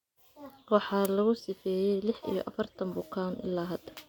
Waxaa lagu sifeeyay lix iyo afartan bukaan ilaa hada.